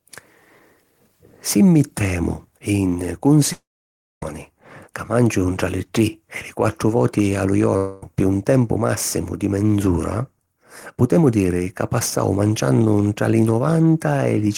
Si mittemu in cunsidirazioni ca manciu ntra li tri e li quattri voti a lu jornu pi un tempu màssimu di menz’ura, putemu diri ca passu manciannu ntra li novanta e li